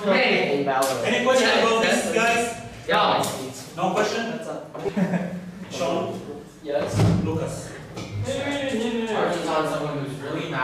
hey. in Valorant. Any question yeah, about exactly. this, guys? Yeah. No question. That's up.